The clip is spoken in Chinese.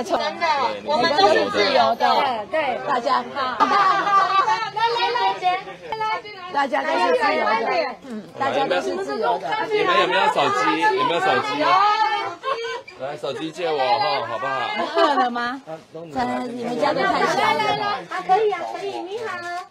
错，真的，我们都是自由的，对大家好，好。来来，大家都是自由的，嗯，大家都是自由的。你们有没有手机？有没有手机？有，来手机借我哈，好不好？饿了吗？在，你们家的太小了。来来来，啊可以啊，可以，你好。